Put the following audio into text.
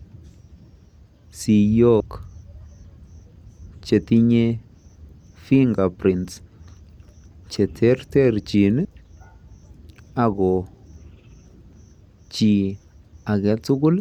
siyok chetinye Fingerprints cheterterchin ako chi ake tugul